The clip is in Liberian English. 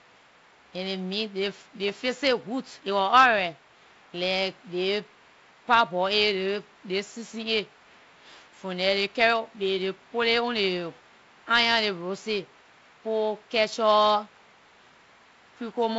and the meat they fixed it good. It was alright, like they parboiled it, they season it, from there they carry they put it on the iron, they roast it. Put ketchup, cucumber,